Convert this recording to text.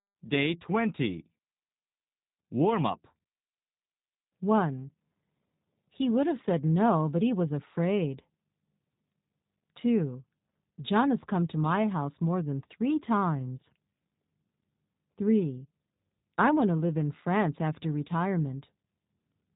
Day 20. Warm up. 1. He would have said no, but he was afraid. 2. John has come to my house more than three times. 3. I want to live in France after retirement.